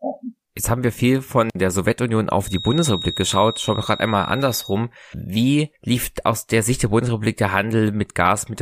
gesprochen. Jetzt haben wir viel von der Sowjetunion auf die Bundesrepublik geschaut. Schauen wir gerade einmal andersrum. Wie lief aus der Sicht der Bundesrepublik der Handel mit Gas mit